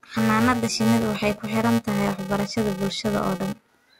Xannaanada shinnidu waxay ku xidhan tahay waxbarashada bulshada oo dhan.